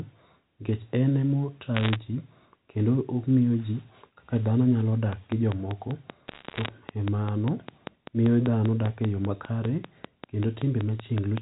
nikech en emo otayo ji kendo omiyoji kaka dhano nyalo dak gi jomoko to emano miyo dhano dak e yoo makare kendo timbe machienglo